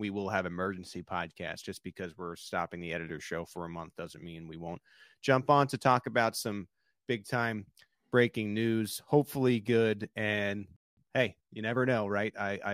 we will have emergency podcast. Just because we're stopping the editor show for a month doesn't mean we won't jump on to talk about some big time breaking news. Hopefully, good. And hey, you never know, right? I,